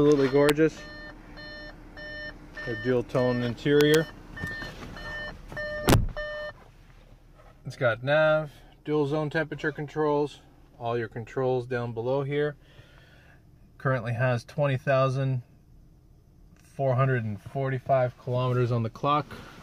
gorgeous. A dual tone interior. It's got nav, dual zone temperature controls, all your controls down below here. Currently has 20,445 kilometers on the clock.